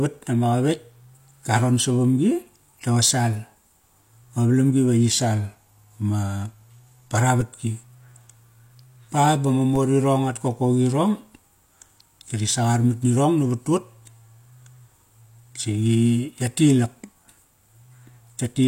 vat nama qavetk, qa ron savamgi da qa sal. Ma valamgi ve yi sal, vama, para vatki. Ba bama mor irong at kokoqirong, da ri sangarmat nirong navat tut, siqi ya tilak. Ya